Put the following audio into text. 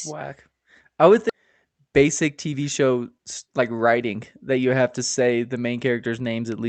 Whack. I would think basic TV show like writing that you have to say the main characters' names at